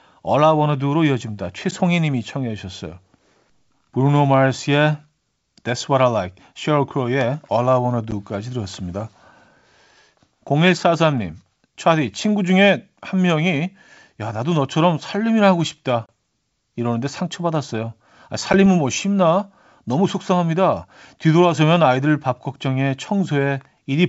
All I Wanna Do로 이어집니다. 최송희님이 청해 주셨어요. 브루노 마르스의 That's What I Like, s h e r r 의 All I Wanna Do까지 들었습니다. 0143님, 차디, 친구 중에 한 명이 야, 나도 너처럼 살림이나 하고 싶다. 이러는데 상처받았어요. 아, 살림은 뭐 쉽나? 너무 속상합니다. 뒤돌아서면 아이들 밥 걱정에 청소에 일이